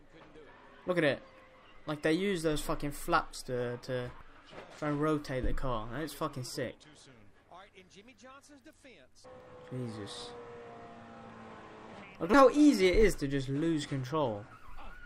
Look at it. Like they use those fucking flaps to, to try and rotate the car. That is fucking sick. Jesus. Like, how easy it is to just lose control.